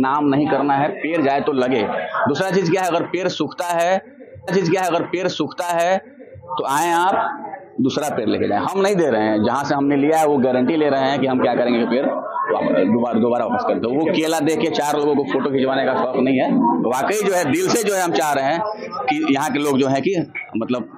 नाम नहीं करना है पेड़ जाए तो लगे दूसरा चीज़ क्या है अगर पेड़ सूखता है तो आए आप दूसरा पेड़ लेके जाए हम नहीं दे रहे हैं जहाँ से हमने लिया है वो गारंटी ले रहे हैं कि हम क्या करेंगे पेड़ दोबारा दोबारा वापस कर दो वो केला देख के चार लोगों को फोटो खिंचवाने का शौक नहीं है वाकई जो है दिल से जो है हम चाह रहे हैं कि यहाँ के लोग जो है कि मतलब